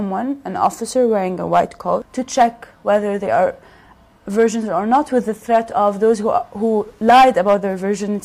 someone, an officer wearing a white coat, to check whether they are virgins or not, with the threat of those who, who lied about their virginity